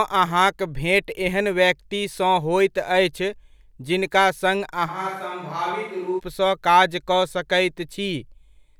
अहाँक भेंट एहन व्यक्तिसँ होइत अछि जिनका सङ्ग अहाँ सम्भावित रूपसँ काज कऽ सकैत छी,